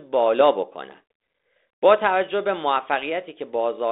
بالا بکنند. با توجه به موفقیتی که بازاریاب